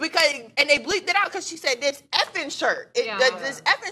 because and they bleeped it out because she said this effing shirt. It, yeah. This effing